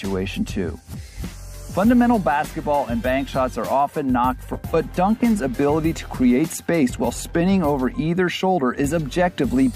situation, too. Fundamental basketball and bank shots are often knocked for but Duncan's ability to create space while spinning over either shoulder is objectively